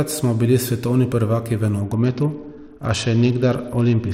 smo bili svetovni prvaki v nogometu, a še nikdar olimpijski.